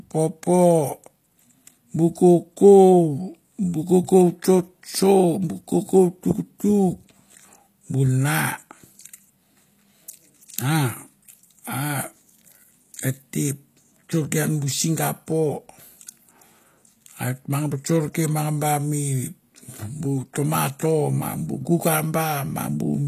popo bu kokou, bu kokou tso tso, bu kokou tuktuk bu na a a ete tsorke ian bu singapore, et mangba tsorke mangba mi bu tomato a bu kukamba ma bu.